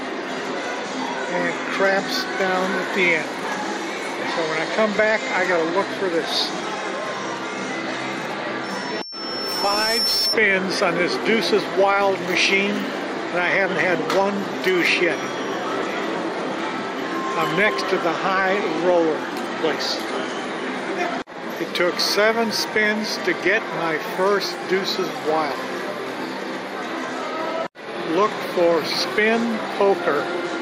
And it craps down at the end. So when I come back, I gotta look for this five spins on this Deuces Wild machine, and I haven't had one deuce yet. I'm next to the high roller place. It took seven spins to get my first Deuces Wild. Look for spin poker